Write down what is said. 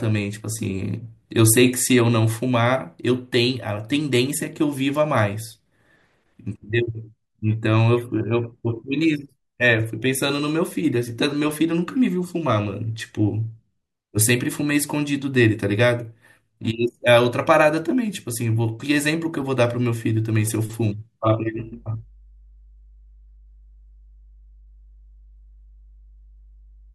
também, tipo assim. Eu sei que se eu não fumar, eu tenho a tendência é que eu viva mais. Deu. Então eu, eu, eu fui nisso. É, fui pensando no meu filho. Assim, tanto meu filho nunca me viu fumar, mano. Tipo, eu sempre fumei escondido dele, tá ligado? E a outra parada também, tipo assim, eu vou, que exemplo que eu vou dar pro meu filho também se eu fumo? Ah, pra ele não